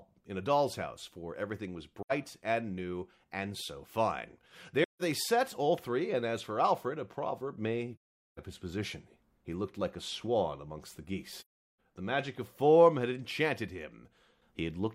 in a doll's house, for everything was bright and new and so fine. There they sat, all three, and as for Alfred, a proverb may his position. He looked like a swan amongst the geese. The magic of form had enchanted him. He had looked